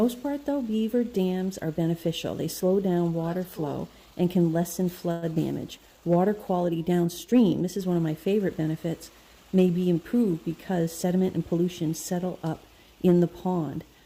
most part, though, beaver dams are beneficial. They slow down water flow and can lessen flood damage. Water quality downstream, this is one of my favorite benefits, may be improved because sediment and pollution settle up in the pond.